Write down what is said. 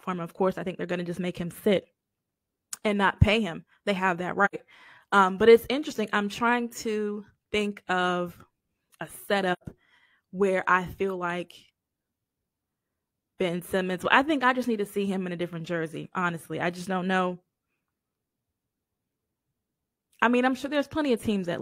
from him, of course, I think they're going to just make him sit and not pay him. They have that right. Um, but it's interesting. I'm trying to think of a setup where I feel like Ben Simmons. Well, I think I just need to see him in a different jersey, honestly. I just don't know I mean, I'm sure there's plenty of teams that